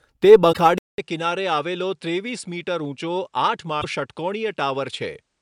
તે ખાડીને કિનારે આવેલો ત્રેવીસ મીટર ઊંચો આઠ ષટ્કોણિય ટાવર છે.